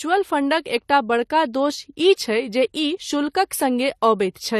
Mutual फंडक एकटा बड़का दोष ई छै जे ई शुल्कक सङ्गे अबैत छै।